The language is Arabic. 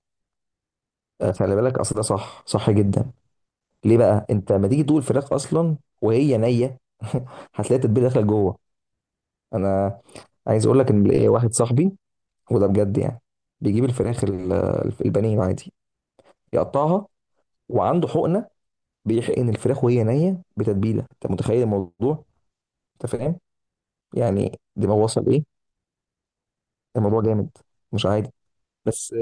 آه، خلي بالك اصل ده صح صح جدا ليه بقى انت لما تيجي تدوق الفراخ اصلا وهي نيه هتلاقي التتبيله داخله جوه انا عايز اقول لك ان ليا واحد صاحبي وده بجد يعني بيجيب الفراخ ال- الف- البانيه العادي يقطعها وعنده حقنه بيحقن الفراخ وهي نيه بتتبيله انت متخيل الموضوع انت فاهم يعني دماغه وصل ايه الموضوع جامد مش عادي بس